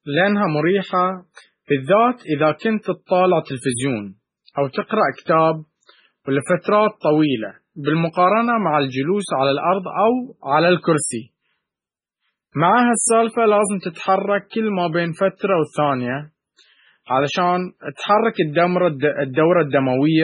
لأنها مريحة بالذات اذا كنت تطالع تلفزيون أو تقراء كتاب ولفترات طويلة بالمقارنة معى الجلوس على الأرض أو على الكرسي معى هالسالفة لازم تتحرك كل مابين فترة والثانية علشان تحرك الدورة الدموية